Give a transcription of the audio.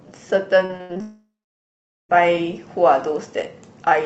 certain identify who are those that are in